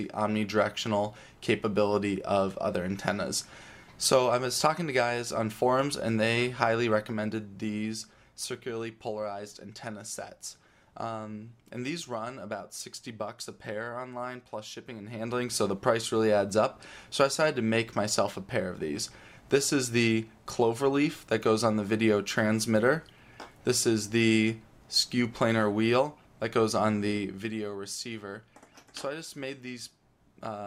omnidirectional capability of other antennas. So I was talking to guys on forums and they highly recommended these circularly polarized antenna sets. Um, and these run about 60 bucks a pair online plus shipping and handling so the price really adds up. So I decided to make myself a pair of these. This is the cloverleaf that goes on the video transmitter. This is the skew planar wheel that goes on the video receiver. So I just made these uh,